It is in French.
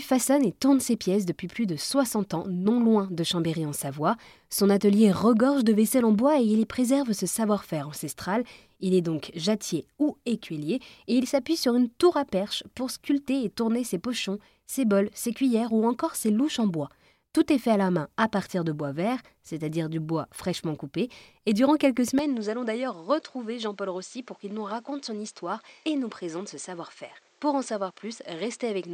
façonne et tourne ses pièces depuis plus de 60 ans, non loin de Chambéry en Savoie. Son atelier regorge de vaisselle en bois et il y préserve ce savoir-faire ancestral. Il est donc jattier ou écuyer et il s'appuie sur une tour à perche pour sculpter et tourner ses pochons, ses bols, ses cuillères ou encore ses louches en bois. Tout est fait à la main à partir de bois vert, c'est-à-dire du bois fraîchement coupé. Et durant quelques semaines, nous allons d'ailleurs retrouver Jean-Paul Rossi pour qu'il nous raconte son histoire et nous présente ce savoir-faire. Pour en savoir plus, restez avec nous